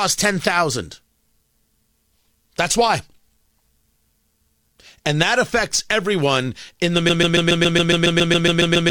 costs $10,000. That's why. And that affects everyone in the